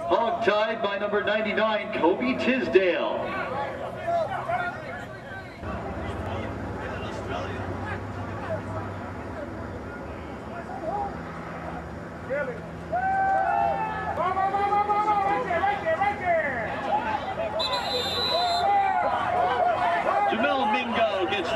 Hog tied by number 99, Coby Tisdale. Jamel Mingo gets